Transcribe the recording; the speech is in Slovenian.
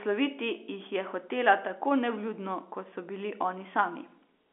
Odsloviti jih je hotela tako nevljudno, kot so bili oni sami.